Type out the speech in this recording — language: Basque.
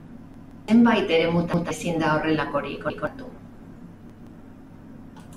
Zenbait eremutan ezin da horrelakorik onartu.